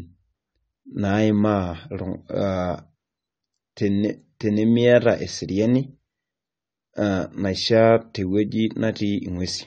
naimaa tenimiata eseriani naishaa te wueji netii nguesin.